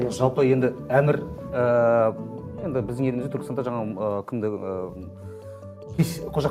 жалпы енді әмір енді біздің елімізде түркістанда жаңа кімді қожа